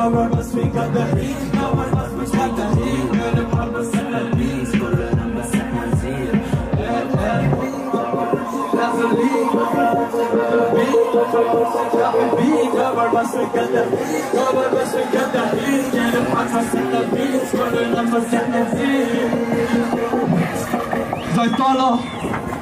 قبل بس في قدرين قبل بس مش قدرين قلب بس احنا البيس كلنا بس احنا نسير لازم ليك يا حبيبي قبل بس في قدرين 在打了，